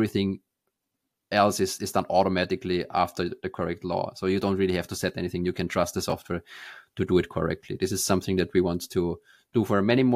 everything else is, is done automatically after the correct law. So you don't really have to set anything. You can trust the software to do it correctly. This is something that we want to do for many more